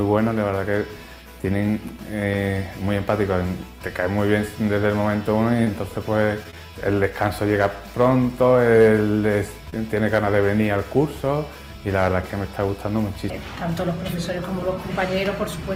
buenos. La verdad que tienen eh, muy empáticos. Te caen muy bien desde el momento uno y entonces pues el descanso llega pronto, él tiene ganas de venir al curso y la verdad es que me está gustando muchísimo. Tanto los profesores como los compañeros, por supuesto,